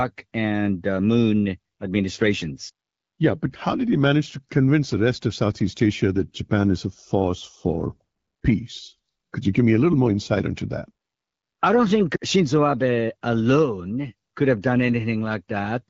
Park and uh, Moon administrations. Yeah, but how did he manage to convince the rest of Southeast Asia that Japan is a force for peace? Could you give me a little more insight into that? I don't think Shinzo Abe alone could have done anything like that.